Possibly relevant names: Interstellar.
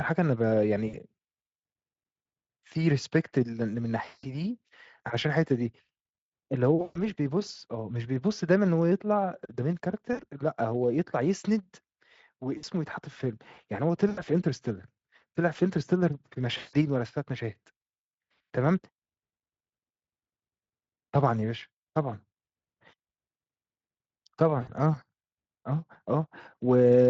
حاجه انا ب... يعني في ريسبكت من ناحيتي دي علشان الحته دي اللي هو بيبص اه مش بيبص دايما ان هو يطلع ده مين كاركتر لا هو يطلع يسند واسمه يتحط في فيلم يعني هو طلع في انترستيلر طلع في انترستيلر في مشهدين ولا ثلاث مشاهد تمام طبعا يا باشا طبعا طبعا اه اه اه